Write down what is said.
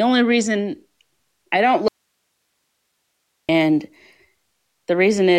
only reason I don't look and the reason